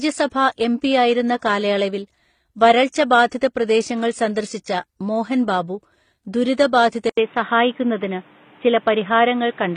രാജ്യസഭാ എംപിയായിരുന്ന കാലയളവിൽ വരൾച്ച ബാധിത പ്രദേശങ്ങൾ സന്ദർശിച്ച മോഹൻ ബാബു ദുരിതബാധിതരെ സഹായിക്കുന്നതിന് ചില പരിഹാരങ്ങൾ കണ്ടെത്തി.